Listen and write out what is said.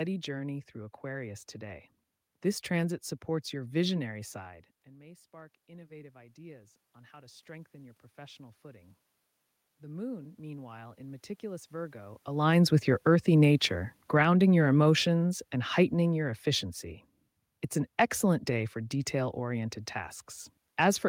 journey through Aquarius today. This transit supports your visionary side and may spark innovative ideas on how to strengthen your professional footing. The moon, meanwhile, in meticulous Virgo, aligns with your earthy nature, grounding your emotions and heightening your efficiency. It's an excellent day for detail oriented tasks. As for